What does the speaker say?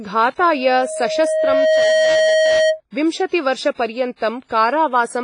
घाताय सशस्त्रं चौर्याय च विंशतिवर्षपर्यन्तं कारावासं